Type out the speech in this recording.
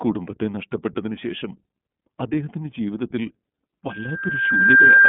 കുടുംബത്തെ നഷ്ടപ്പെട്ടതിനുശേഷം അദ്ദേഹത്തിൻ്റെ ജീവിതത്തിൽ വല്ലാത്തൊരു ശൂന്യതയാണ്.